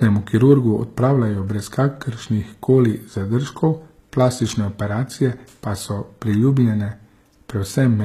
kirurgu odpravljajo brez kakršnih koli zadržkov, plastične operacije pa so priljubljene predvsem